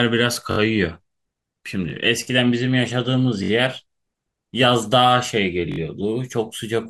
biraz kayıyor. Şimdi eskiden bizim yaşadığımız yer Yaz daha şey geliyordu. Çok sıcak